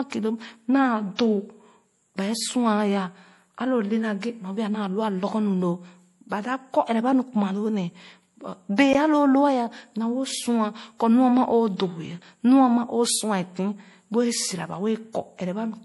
a kii loo naa doo ba ee sua yah a lo o le naghe nyɔ bee a naa nu a lorgor nu loo ba dap kɔ ɛrɛba nu kuma loo nee but bee a lo loo naa woh o sua kɔ nu a ma o doo eh nu a ma o su a tèn wɛɛ sora ga ba wɛɛ kɔ ɛrɛ ba nu